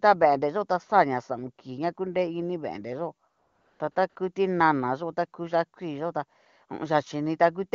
ta veennreyo tá xaña xaon kii ña kunre ini veennreyo, ta ku ti'nana yo'o taku ya'a kui yo tá, yaxhini ta ngu